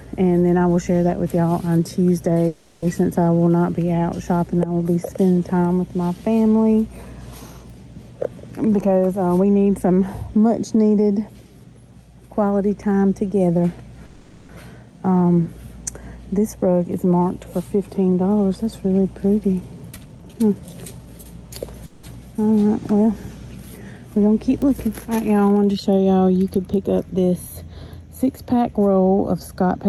and then I will share that with y'all on Tuesday since I will not be out shopping I will be spending time with my family because uh, we need some much needed quality time together um, this rug is marked for $15 that's really pretty hmm. all right well we're gonna keep looking. All right, y'all, I wanted to show y'all you could pick up this six pack roll of Scott